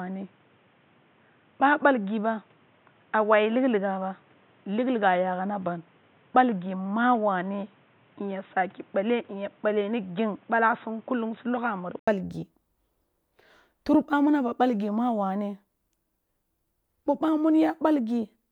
wane ba balgi ɓa, a wayi ligh ligh ba, ligh ligh ya yaghuna ban bal gi ma wane, in ya saki bale nya bale ni ginng balasum kulung si logha muri bal gi tur bamun a ba bal gi ma wane, bo bamun ya bal gii,